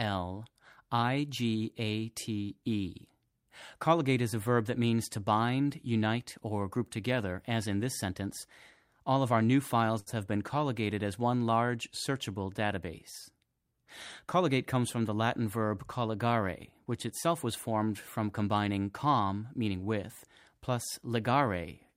L I G A T E. Colligate is a verb that means to bind, unite, or group together, as in this sentence all of our new files have been colligated as one large searchable database. Colligate comes from the Latin verb colligare, which itself was formed from combining com, meaning with, plus ligare,